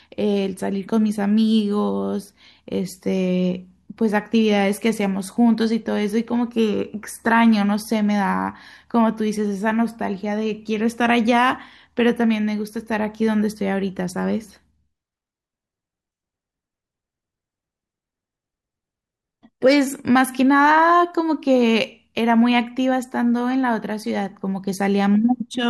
el salir con mis amigos, este, pues actividades que hacíamos juntos y todo eso y como que extraño, no sé, me da, como tú dices, esa nostalgia de quiero estar allá, pero también me gusta estar aquí donde estoy ahorita, ¿sabes? Pues más que nada como que era muy activa estando en la otra ciudad, como que salía mucho,